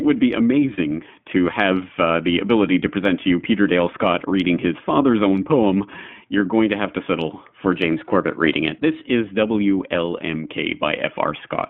would be amazing to have uh, the ability to present to you Peter Dale Scott reading his father's own poem, you're going to have to settle for James Corbett reading it. This is WLMK by F.R. Scott.